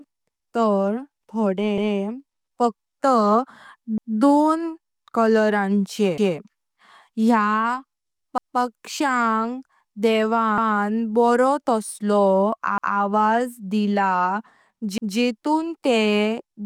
तर थोडे फक्त दोन (आणि)। या पक्ष्यांग देवाण बरो तस्लो आवाज दिला जेथून ते